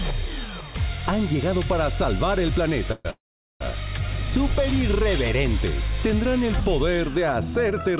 Han llegado para salvar el planeta. Super irreverentes tendrán el poder de hacerte